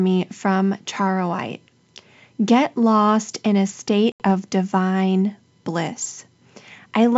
me from charoite. Get lost in a state of divine bliss. I